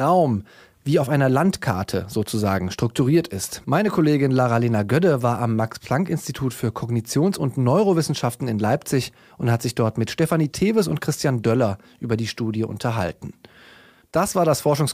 Raum wie auf einer Landkarte sozusagen strukturiert ist. Meine Kollegin Lara-Lena Gödde war am Max-Planck-Institut für Kognitions- und Neurowissenschaften in Leipzig und hat sich dort mit Stefanie Teves und Christian Döller über die Studie unterhalten. Das war das Forschungsquartett